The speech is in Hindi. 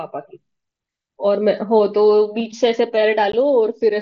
पापा की और मैं हो तो बीच से ऐसे पैर डालो और फिर